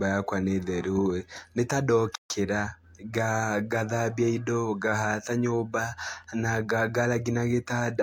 yakwa nĩ theru-ĩ, nĩ ta ndokĩra ngathabia indo, ngahata nyũmba na ngaara kinya gĩtanda,